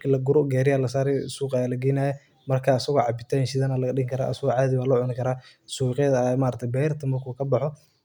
la guro geeriya la saaray suuqa aya la geenaay markaa soo cabitaan shidan oo la dhignaa asoo aad wa la cuuni karo suuqyada maarta bert marku kabaho